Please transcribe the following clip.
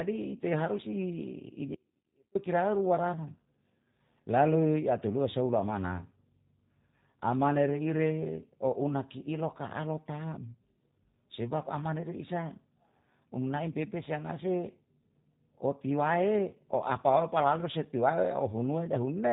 jadi, te'iharusi kira'aru waraha lalu iyatulua soula amana. Amana reire o una ki'ilo ka'alotau sebab amana ri isae umnae pepeseanase otiwae o apaopa lalu settiwae ohunuwe le hunne.